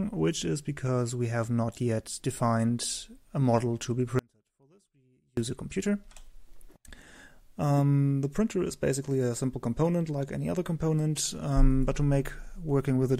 which is because we have not yet defined a model to be printed. use a computer. Um, the printer is basically a simple component like any other component, um, but to make working with it